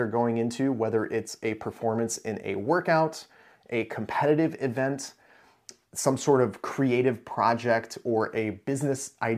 going into, whether it's a performance in a workout, a competitive event, some sort of creative project, or a business